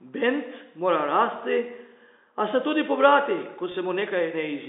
Bend mora rasti, a se tudi pobrati, ko se mu nekaj ne